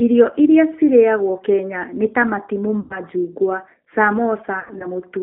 Irio iria ciaragio Kenya nĩ ta matimũ njungwa, samosa, na mũtu.